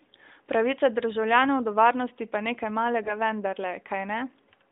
Pravica državljanov do varnosti pa nekaj malega vendarle, kajne?